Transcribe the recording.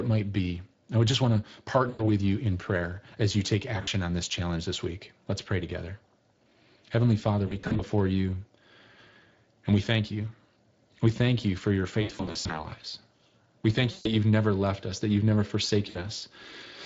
it might be, I would just want to partner with you in prayer as you take action on this challenge this week. Let's pray together. Heavenly Father, we come before you and we thank you. We thank you for your faithfulness in our lives. We thank you've never left us, that you've never forsaken us,